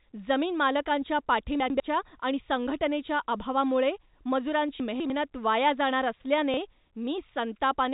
जमीनमालकांच्या पाठिंब्याच्या आणि संघटनेच्या अभावामुळे मजुरांची मेहनत वाया जाणार असल्याने मी संतापाने